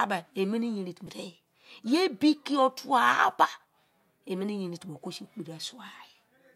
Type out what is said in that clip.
ba emẹnẹ yerin tẹ okọsụdẹyẹ iyẹ ebi kiyọu tuwa ba emẹnẹ yerin timi okosu ekputụ asuo ai.